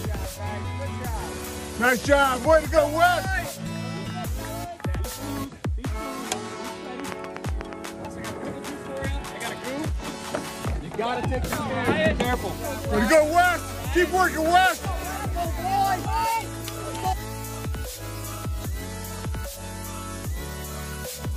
Nice job. Way to go, Wes. Gotta take care. man. Careful. Way to go, Wes. Keep working, Wes.